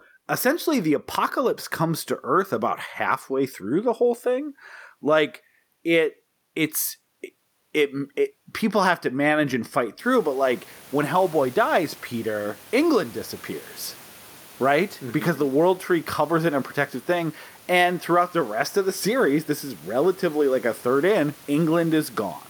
essentially, the apocalypse comes to Earth about halfway through the whole thing. Like it, it's it, it, people have to manage and fight through but like when hellboy dies peter england disappears right mm-hmm. because the world tree covers it in a protective thing and throughout the rest of the series this is relatively like a third in england is gone